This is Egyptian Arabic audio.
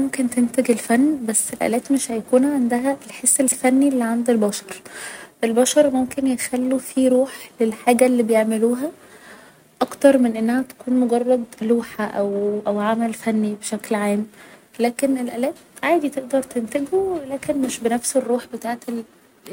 ممكن تنتج الفن بس الالات مش هيكون عندها الحس الفني اللي عند البشر البشر ممكن يخلوا في روح للحاجة اللي بيعملوها اكتر من انها تكون مجرد لوحة او عمل فني بشكل عام لكن الالات عادي تقدر تنتجه لكن مش بنفس الروح بتاعة